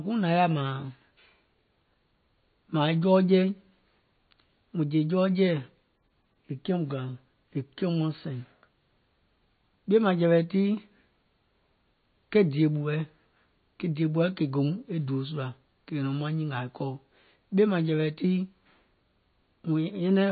guùŋ nȧŋ yaà mȧȧŋ mȧȧŋ e jɔɔjɛi, mùŋ jè jɔɔjɛiɛ̀, è kiɛ̀ùm gààŋ, è kiɛ̀ùm maŋ sɛ̀ìŋ, ɓìèmȧŋjɛ̀wɛ̀ tii, ke dìè ɓùɛ, ke dìè ɓùɛ̀ kè gèùm e dùòɛ sùȧ, kè nyɛ̀nɛ̀ùm maŋ nyìngȧ kɔɔ, mùŋ nyɛnɛŋ